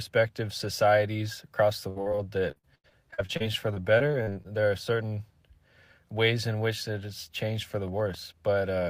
respective societies across the world that have changed for the better, and there are certain ways in which that has changed for the worse. But uh,